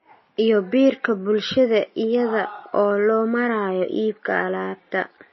Iyo biirka bulshada iyada oo loo marayo iibka alaabta.